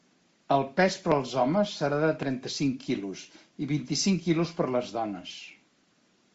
El pes per als homes serà de trenta-cinc quilos i vint-i-cinc quilos per a les dones.